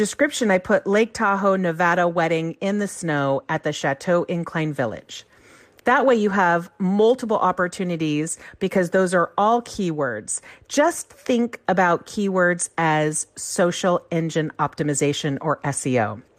description, I put Lake Tahoe, Nevada wedding in the snow at the Chateau Incline Village. That way you have multiple opportunities because those are all keywords. Just think about keywords as social engine optimization or SEO.